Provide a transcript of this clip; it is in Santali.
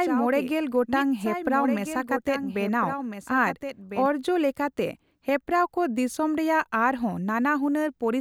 ᱡᱟᱣᱜᱮ ᱢᱤᱛᱥᱟᱭ ᱢᱚᱲᱮ ᱜᱮᱞ ᱜᱚᱴᱟᱝ ᱦᱮᱯᱨᱟᱣ ᱢᱮᱥᱟ ᱠᱟᱛᱮᱜ ᱵᱮᱱᱟᱣ ᱟᱨ ᱚᱨᱡᱚ ᱞᱮᱠᱟᱛᱮ, ᱦᱮᱯᱨᱟᱣ ᱠᱚ ᱫᱤᱥᱚᱢ ᱨᱮᱭᱟᱜ ᱟᱨᱦᱚᱸ ᱱᱟᱱᱟ ᱦᱩᱱᱟᱹᱨ